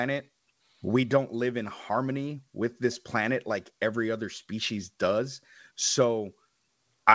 planet we don't live in harmony with this planet like every other species does so